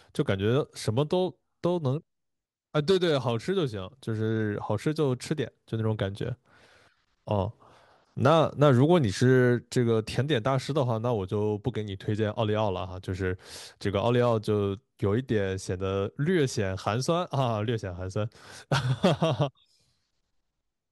就感觉什么都都能啊，对对，好吃就行，就是好吃就吃点，就那种感觉。哦，那那如果你是这个甜点大师的话，那我就不给你推荐奥利奥了哈，就是这个奥利奥就有一点显得略显寒酸啊，略显寒酸。哈哈，